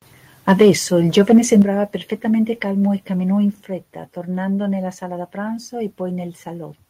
Adesso, il giovane sembrava perfettamente calmo e camminò in fretta, tornando nella sala da pranzo e poi nel salotto.